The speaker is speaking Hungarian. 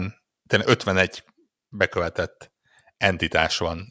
51 bekövetett entitás van